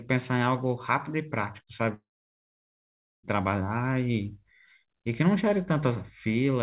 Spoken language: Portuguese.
que pensar em algo rápido e prático, sabe? trabalhar e, e que não gere tanta fila